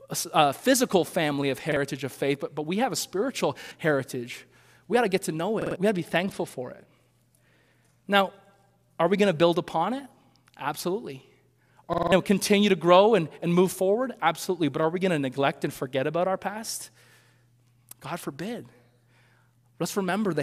uh, physical family of heritage of faith, but, but we have a spiritual heritage. We ought to get to know it, we ought to be thankful for it. Now, are we going to build upon it? Absolutely. Are we going to continue to grow and, and move forward? Absolutely. But are we going to neglect and forget about our past? God forbid. Let's remember the